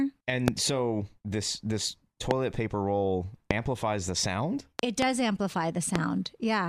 And so this this toilet paper roll amplifies the sound? It does amplify the sound. Yeah.